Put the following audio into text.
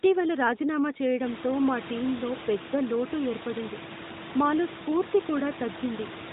ఇటీవల రాజీనామా చెయ్యడంతో మా టీంలో పెద్ద లోటు ఏర్పడింది, మాలో స్ఫూర్తి కూడా తగ్గింది.